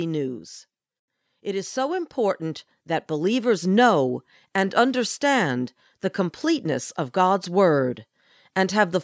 news. It is so important that believers know and understand the completeness of God's Word and have the